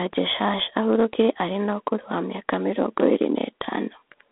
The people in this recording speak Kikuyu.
Rajesh Harsh ahurũkire arĩ na ũkũrũ wa mĩaka mĩrongo ĩrĩ na ĩtano